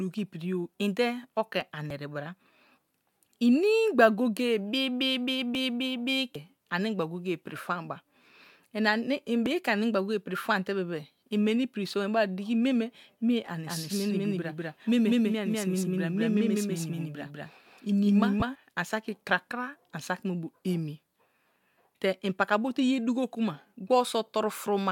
epriyeo inde oke an eribor unigou goye goje bi bi bi bi bi bi bi ke anigba goye goye prie fanba ibi ke ani gba goye goye pri famte bebe imeni pri so unbewa dig, mie me mre ani sime ai bi bra mue me mie an sinne nivoi bra ini ma ani saki krakra ani saki emi te in paka bo te ye dugo kuma gboso toru furuma